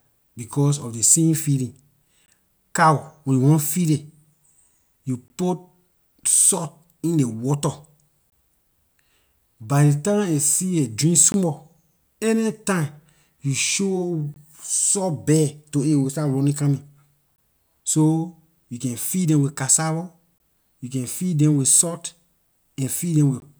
because of ley same feeling. Cow, when you want feed it, you put salt in ley water, by ley time it see a drink small, anytime you show salt bag to it, it will start running coming, so you can feed them with cassava, you can feed them with salt and feed them with